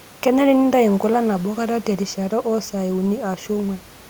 Kenare nintayu nkulak nabokata terishata oo saai uni ashu ong'wan.